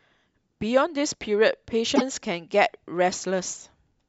beyond this period patients can get restless